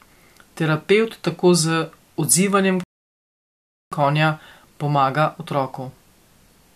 Terapevt tako z odzivanjem konja pomaga otroku.